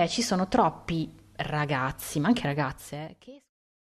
ci sono troppi ragazzi, ma anche ragazze, eh, che escono di casa